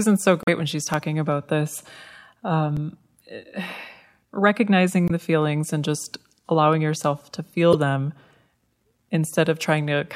susan's so great when she's talking about this um, recognizing the feelings and just allowing yourself to feel them instead of trying to